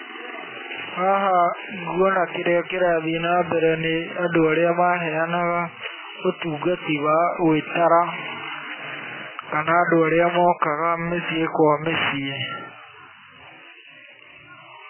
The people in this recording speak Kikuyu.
Haha nguona kĩrĩa kĩrathiĩ na mbere nĩ andũ arĩa maheanaga ũtungati wa gwĩtara kana andũ arĩa mokaga mĩcĩi kwa mĩciĩ.